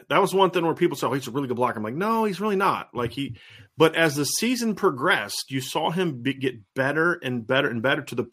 That was one thing where people said, Oh, he's a really good blocker. I'm like, no, he's really not. Like he but as the season progressed, you saw him be, get better and better and better to the